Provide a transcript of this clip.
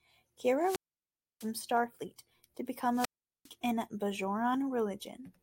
Kira Starfleet to become in Bajoran religion.